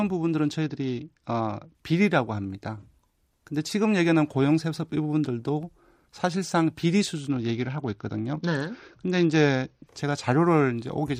부분들은 저희들이 어, 비리라고 합니다. 근데 지금 얘기하는 고용세습 이 부분들도 사실상 비리 수준으로 얘기를 하고 있거든요. 네. 근데 이제 제가 자료를 이제 오기